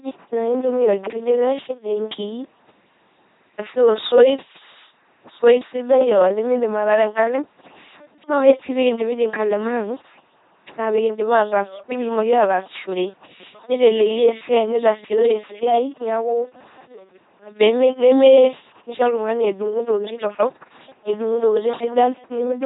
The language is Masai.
naa intumia orgirigire we nkii, ashuu osoit sidai oleng lemeidim ataara enkalem. Naa ore sii peyie kintipij inkalema ang naa peyie kitumoki aataasishore neiteleiaki iyook esia netasioyo eiai niaku nemeisho oltungani edungu ntokitin torok nedungu ntokitin sidain, nemedung